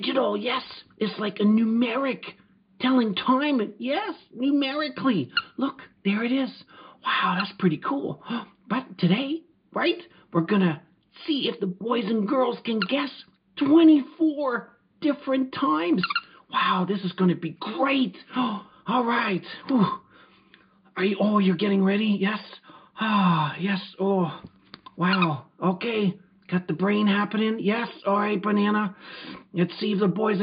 Digital. Yes, it's like a numeric telling time. Yes, numerically. Look, there it is. Wow, that's pretty cool. But today, right? We're going to See if the boys and girls can guess 24 different times. Wow, this is going to be great. Oh, all right. Whew. Are you, oh, you're getting ready? Yes. Ah, yes. Oh, wow. Okay. Got the brain happening? Yes. All right, banana. Let's see if the boys